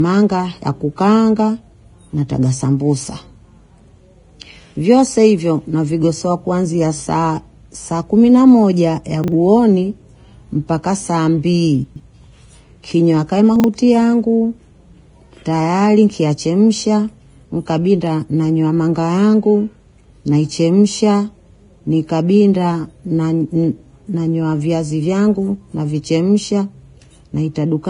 manga ya kukanga, nataga sambosa. Vyo saivyo na vigo soa kwanzi ya saa- saa kuminamoja ya guoni mpaka sambiii kinyo akai mahuti yangu, tayari nkiachemusha, nikabinda nanyo ya manga yangu, naichemusha, nikabinda nanyo ya vyazi yangu, navichemusha, naitaduka